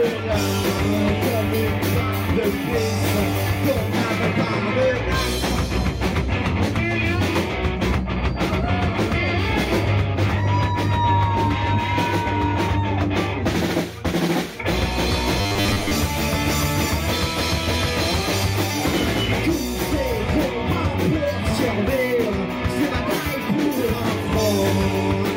l'âme Comme une part de plus